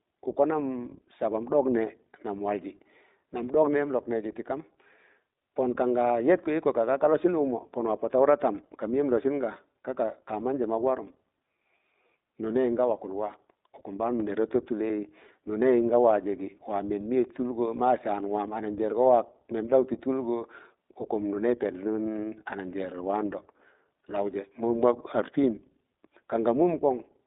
ukom nam sabam ɗok ne nam walji, nam ɗọk nẹ nam lọk nẹẹjị tị kam pọn kan ga yẹrụk ịkọ ka ga ka lọsịn ụkmọ pọn wa pọtaụ da tam, ka mịyẹm lọsịn ga ka, ka manjẹ mọk warụm, nụnẹị na wakụl wa, ụkụm ɓaan n nẹg da tọb tụlẹị nụnẹị nga waji je wa lẹkụt mịyẹm tụlgọ, ma san wam, ananjẹẹrgọ wa memɗau ti tulgo, ụkụm nụnẹị pẹplụn ananjẹẹr waandọ, lauje ɗam mọk ad pịm kan ga mụm kọng.